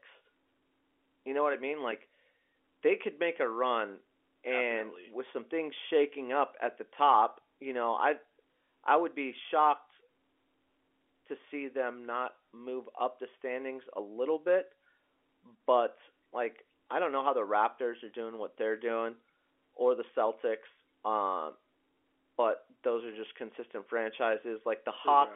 You know what I mean? Like, they could make a run, and Definitely. with some things shaking up at the top, you know, I, I would be shocked to see them not move up the standings a little bit, but like I don't know how the Raptors are doing what they're doing or the Celtics. Um, but those are just consistent franchises. Like the Hawks